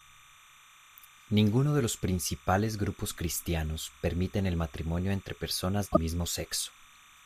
Ninguno de los principales grupos cristianos permiten el matrimonio entre personas mismo sexo.